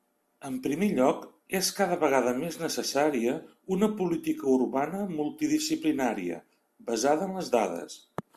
En primer lloc, és cada vegada més necessària una política urbana multidisciplinària basada en les dades.